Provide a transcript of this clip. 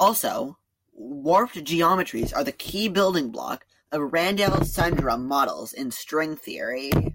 Also, warped geometries are the key building block of Randall-Sundrum models in string theory.